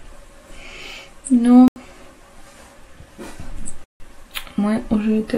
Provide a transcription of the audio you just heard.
Но мы уже это